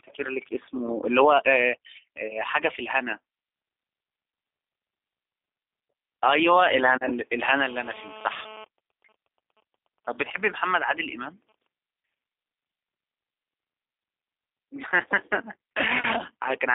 هفتكر لك اسمه اللي هو آه آه حاجة في الهنا ايوه الهنا الهنا اللي انا فيه صح طب بتحبي محمد عادل امام كان